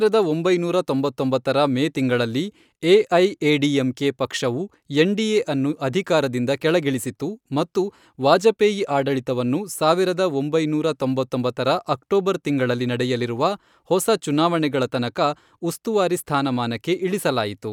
ಒಂಬೈನೂರ ತೊಂಬತ್ತೊಂಬತ್ತರ ಮೇ ತಿಂಗಳಲ್ಲಿ ಎಐಎಡಿಎಂಕೆ ಪಕ್ಷವು ಎನ್ಡಿಎ ಅನ್ನು ಅಧಿಕಾರದಿಂದ ಕೆಳಗಿಳಿಸಿತು ಮತ್ತು ವಾಜಪೇಯಿ ಆಡಳಿತವನ್ನು, ಸಾವಿರದ ಒಂಬೈನೂರ ತೊಂಬತ್ತೊಂಬತ್ತರ ಅಕ್ಟೋಬರ್ ತಿಂಗಳಲ್ಲಿ ನಡೆಯಲಿರುವ ಹೊಸ ಚುನಾವಣೆಗಳ ತನಕ ಉಸ್ತುವಾರಿ ಸ್ಥಾನಮಾನಕ್ಕೆ ಇಳಿಸಲಾಯಿತು.